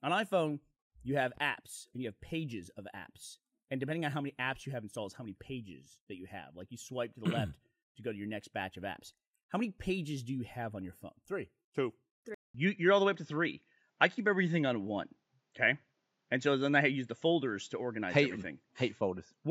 On iPhone, you have apps and you have pages of apps. And depending on how many apps you have installed, how many pages that you have. Like you swipe to the left to go to your next batch of apps. How many pages do you have on your phone? Three. Two. Three. You, you're all the way up to three. I keep everything on one. Okay. And so then I use the folders to organize hate, everything. Hate folders. What